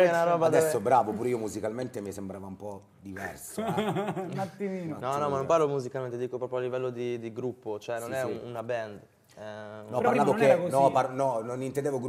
Direction. Adesso bravo, pure io musicalmente mi sembrava un po' diverso. Eh? un attimino. No, no, ma non parlo musicalmente, dico proprio a livello di, di gruppo, cioè non sì, è sì. una band. Eh, no, parlavo che, no, par- no, non intendevo